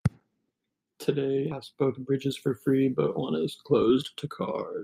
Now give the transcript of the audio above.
Today, pass both bridges for free, but one is closed to cars.